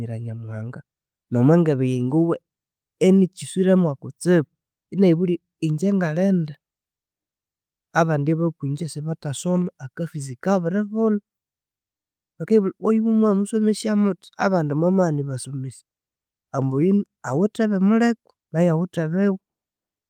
nyamuhanga, nomwangebe yayi ngowa ini- ikyiswire mwakutsibu. Inayibulya, inje ngalindi? Abandi abokwinje sibathasoma, aka fees kabiribulha, bakayibulha ambu ibwa oyu muwamusomesya muthi abandi mwamaghana eribasomesya. Ambu oyu awithe ebimuliku, nayu awithe biwe.